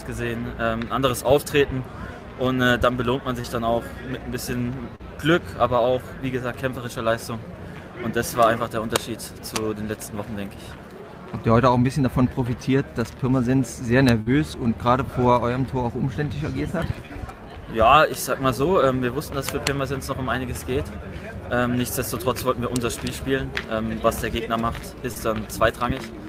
gesehen, ein ähm, anderes Auftreten und äh, dann belohnt man sich dann auch mit ein bisschen Glück, aber auch, wie gesagt, kämpferischer Leistung. Und das war einfach der Unterschied zu den letzten Wochen, denke ich. Habt ihr heute auch ein bisschen davon profitiert, dass Pirmasens sehr nervös und gerade vor eurem Tor auch umständlich agiert hat? Ja, ich sag mal so, ähm, wir wussten, dass für Pirmasens noch um einiges geht. Ähm, nichtsdestotrotz wollten wir unser Spiel spielen. Ähm, was der Gegner macht, ist dann zweitrangig.